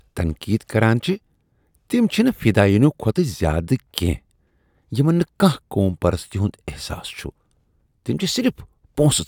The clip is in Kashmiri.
تنقید کران چھِ تم چھِنہٕ فِدایینو کھوتہٕ زیادٕ کیٚنہہ یمن نہٕ كانہہ قوم پرستی ہٗند احساس چھٗ ۔ تم چھ صرف پونسہٕ